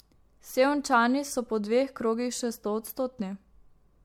Sevničani so po dveh krogih še stoodstotni.